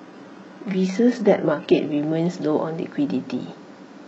Greece's debt market remains low on liquidity